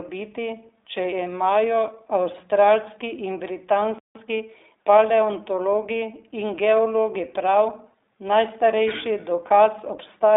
biti, če imajo avstralski in britanski paleontologi in geologi prav, najstarejši dokaz obstoja